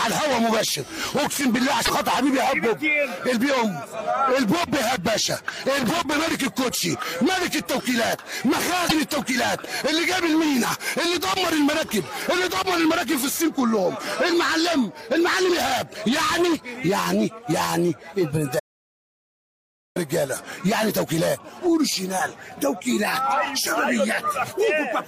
على الهوا مباشر اقسم بالله عشان خاطر حبيبي هبوب البيوم البوب يا باشا البوب ملك الكوتشي ملك التوكيلات مخازن التوكيلات اللي جاب المينا اللي دمر المراكب اللي دمر المراكب في الصين كلهم المعلم المعلم ايهاب يعني يعني يعني البندان رجاله يعني توكيلات اوريجينال توكيلات شبابيات